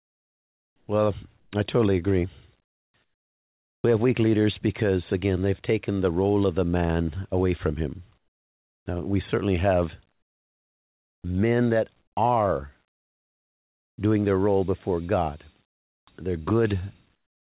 Well, I totally agree. We have weak leaders because, again, they've taken the role of the man away from him. Now, we certainly have men that are doing their role before God. They're good